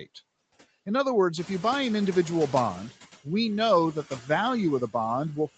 date. In other words, if you buy an individual bond, we know that the value of the bond will